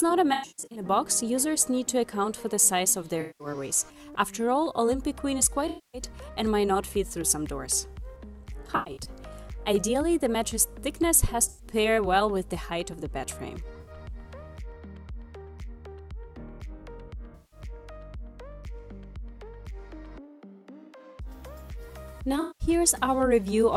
not a mattress in a box, users need to account for the size of their doorways. After all, Olympic Queen is quite and might not fit through some doors. Height. Ideally, the mattress Thickness has pair well with the height of the bed frame. Now here's our review